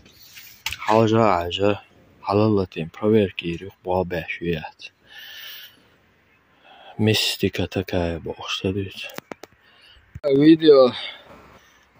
Haja, Aja, Halalatin, Proverki, Juch Bobby, Schuyat. Мистика такая, Бог следует. Видео